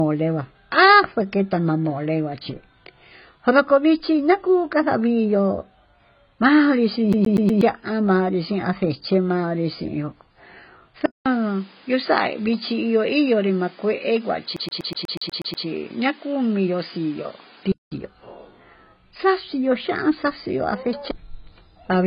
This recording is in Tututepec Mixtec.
mole ma'a, ajo keta ma'a mole va'a chí njodo kovichí nakuu caja vindo'o manri chincha'a manri chin acexhi manrí chi ihó xuun yuxa'a xichi iho hí onre makue kaí chi yakuiyo xii yo'o tixió xaxhión xhian xaxhión axeke favi